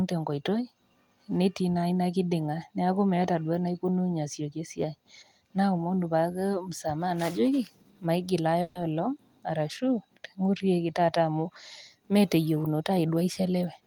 tenkoitoi netii inakindinga neaku meata duo anaikunune asieki esiai naomonu ake msamaha najoki maigil ailong arashu ngurieki taata amu meeteyiunoto aai aichelewe.